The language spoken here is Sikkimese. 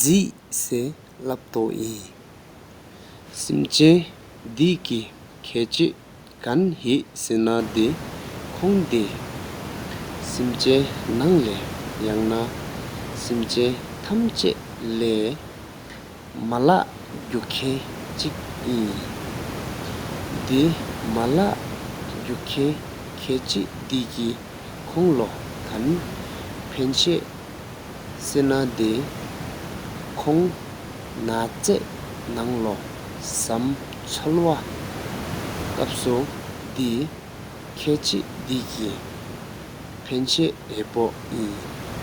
སེམས་ཆེན་དེ་ཁ་ཆེ་ཁན་ཧསྟེ་ན་དེ་ཁོང་དེ་སེམས་ཆེན་ནང་ལེ་ཡང་ན་སེམས་ཆེན་ཐམ་ཆ་ལེ་མ་ལ་གུག་ཁན་ཕུང་ཨིན། དེ་མ་ལ་གུག་ཁན་ཁ་ཆེ་དེ་ཁོང་ལོ་ཁན་ཕེན་ཤེསེ་ནདེ་ཁོང་ནག་ཆེ་ནག་ལོ་ཤ་འཆོལ་བསེ་དེ་ཁ་ཆེ་དེ་ཁོང་ཕེན་ཤ་ཧ་པོ་ཨིན།